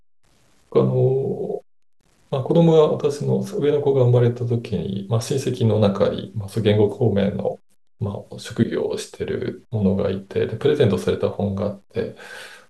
あの、まあ、子供が、私の上の子が生まれた時に、まあ、親戚の中に、まあ、そう言語方面の、まあ、職業をしてるものがいて、で、プレゼントされた本があって、